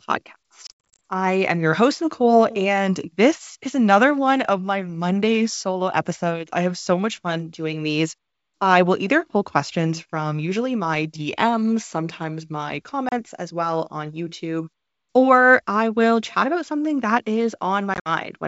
podcast. I am your host, Nicole, and this is another one of my Monday solo episodes. I have so much fun doing these. I will either pull questions from usually my DMs, sometimes my comments as well on YouTube, or I will chat about something that is on my mind when